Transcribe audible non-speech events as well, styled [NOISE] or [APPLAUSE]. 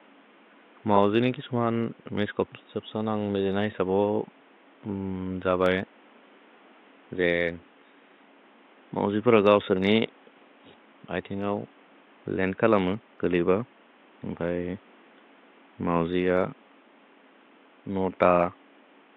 मौजि नि किसुआन् मिस्को सप्सनान्ग् मेजेनै [HESITATION] सबो जबए। जे मौजि प्रगओ [HESITATION] सर्नि इतिनौ लेन् कलम् कलिब, बै [HESITATION] मौजिअ नोत